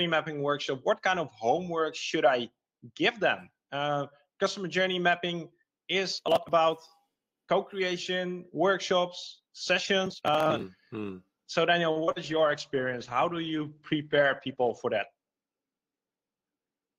mapping workshop? What kind of homework should I give them? Uh, customer journey mapping is a lot about co-creation, workshops, sessions. Uh, mm So, Daniel, what is your experience? How do you prepare people for that?"